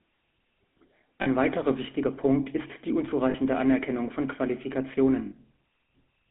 Ein weiterer wichtiger Punkt ist die unzureichende Anerkennung von Qualifikationen.